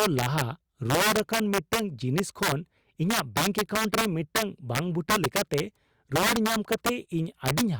ᱞᱟᱦᱟ ᱨᱩᱣᱟᱹᱲ ᱟᱠᱟᱱ ᱢᱤᱫᱴᱟᱝ ᱡᱤᱱᱤᱥ ᱠᱷᱚᱱ ᱤᱧᱟᱹᱜ ᱵᱮᱝᱠ ᱮᱠᱟᱣᱩᱱᱴ ᱨᱮ ᱢᱤᱫᱴᱟᱝ ᱵᱟᱝᱼᱵᱩᱴᱟᱹ ᱞᱮᱠᱟᱛᱮ ᱨᱩᱣᱟᱹᱲ ᱧᱟᱢ ᱠᱟᱛᱮ ᱤᱧ ᱟᱹᱰᱤᱧ